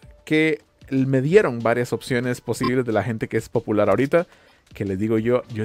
que me dieron varias opciones posibles de la gente que es popular ahorita. Que les digo yo, yo